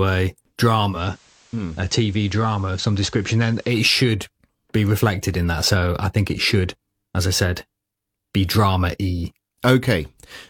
a drama, mm. a TV drama of some description, then it should be reflected in that. So I think it should, as I said, be drama e. Okay.